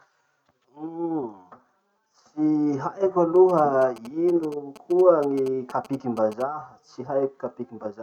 tsy haiko aloha ino koa gny kapikim-bazaha, tsy haiko kapikim-bazaha